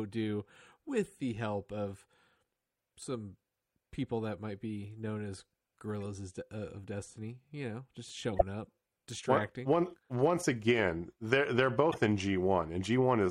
do, with the help of some people that might be known as Guerrillas uh, of Destiny. You know, just showing up, distracting. One, one once again, they're they're both in G one, and G one is